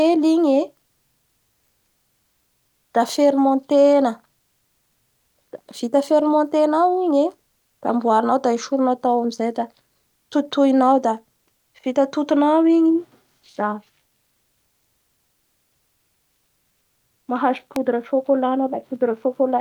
hely igny e; da fermentena, da vita fermentenao igny e, da amboarinao da esorinao atao amizay da totoy nao da vita totonao igny a mahzo poudre chocolat anao a poudre chocolat